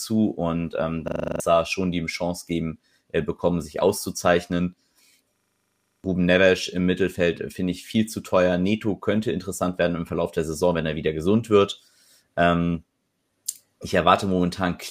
zu und ähm, Sa schon die Chance geben, äh, bekommen, sich auszuzeichnen. Ruben Neves im Mittelfeld äh, finde ich viel zu teuer. Neto könnte interessant werden im Verlauf der Saison, wenn er wieder gesund wird. Ähm, ich erwarte momentan